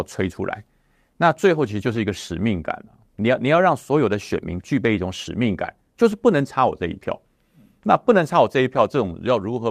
催出来。那最后其实就是一个使命感了。你要你要让所有的选民具备一种使命感，就是不能差我这一票。那不能差我这一票，这种要如何